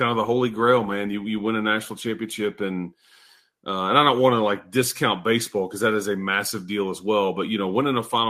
kind of the holy grail, man. You you win a national championship, and uh, and I don't want to like discount baseball because that is a massive deal as well. But you know, winning a Final